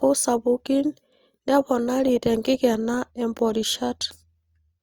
sapukin neponari tenkikena epworishat.